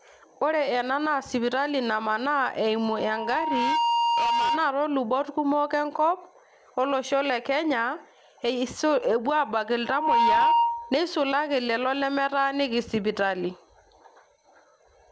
ore ena naa sipitali namanaa eimu engari, emanaa toolubot kumok enkop olosho le kenya eisul epuo abak iltamoyiaki ,neisulaki lelo lemetaaniki sipitali.